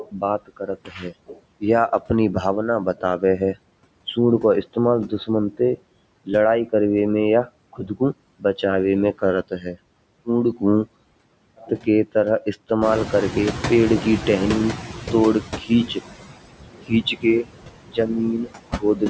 बात करत है। या अपनी भावना बताओ है। सूँड को इस्तेमाल दुश्मन ते लड़ाई करने या खुद को बचाने में करत हय। सूँड को वट की तरह इस्तेमाल करके पेड़ की टहनी तोड़ खींच के ज़मीन खोदवे